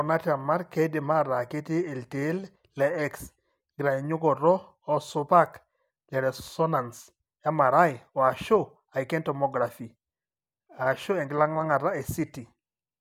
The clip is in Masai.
kuna temat keidim aataa ketii iltiil le X, enkitanyaanyukoto osupaak leresonance (MRI), o/ashu aiken tomography (enkilang'ilang'ata eCT).